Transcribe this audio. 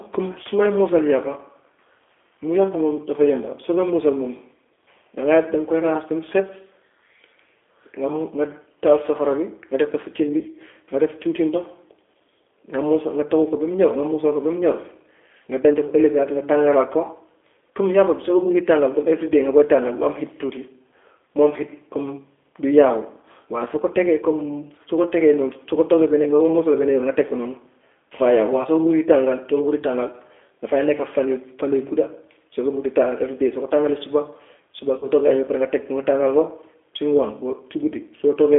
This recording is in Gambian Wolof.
comme su may muusal yàppa, yàpp moom dafa yomba soo koy mussal moom dangay danga koy raxas ba mu set nga muu- nga taal safara bi nga def ko si cin bi nga def tuuti ndox nga muusal nga togg ko ba mu ñor nga muusal ko ba mu ñor nga denc ko nga tàngalaat ko. Comme yàpp bi soo ko buggee tàngal comme every day nga koy tàngal mu am eat tuuti mu am eat comme du ñaaw, waaye soo ko tegee comme soo ko tegee noonu su ko toggee benn nga muusal benn yoon nga teg ko noonu dafaa yàgg. Waaye sooy bugg di tàngal sooy bugg di tàngal dafay nekk fan yu fan yu gudda soo koy bugg di tàngal every day. Soo ko tàngalee suba, suba toggee añ ba pare nga teg ko nga tàngal ko si ngoon si guddi soo toggee